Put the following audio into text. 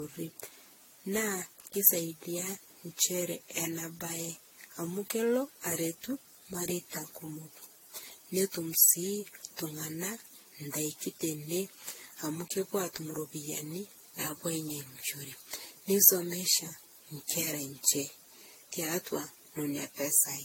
orip naa kisaidia ninche enabae amu elo aretuu irmairetae kumok, netum sii intunganak indaki tine amu kepuo atum iropiyiani nainyangishore nisomesha sii inkera enche tiatuanena pisai